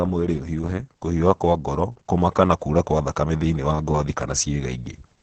mwĩrĩ ũhiũhe, kũhiũha kwa ngoro, kũmaka na kura kwa thakame thĩ wa ngothi kana ciega ingĩ.